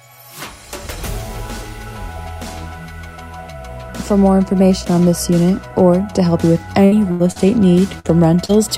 For more information on this unit or to help you with any real estate need from rentals to